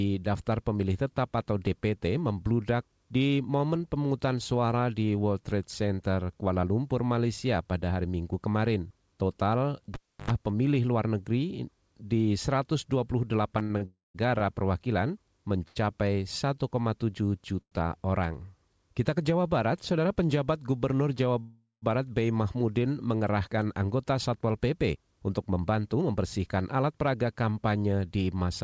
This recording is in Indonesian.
di daftar pemilih tetap atau DPT membludak di momen pemungutan suara di World Trade Center Kuala Lumpur, Malaysia pada hari Minggu kemarin. Total jumlah pemilih luar negeri di 128 negara perwakilan mencapai 1,7 juta orang. Kita ke Jawa Barat, Saudara penjabat Gubernur Jawa Barat Bey Mahmudin mengerahkan anggota Satpol PP untuk membantu membersihkan alat peraga kampanye di masa